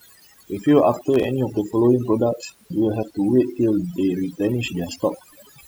if you're after any of the following products you'll have to wait till they replenish their stock